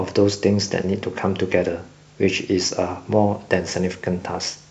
of those things that need to come together which is a more than significant task